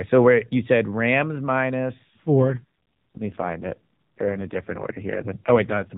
so where you said Rams minus four. Let me find it. They're in a different order here. Then oh wait, no, it's a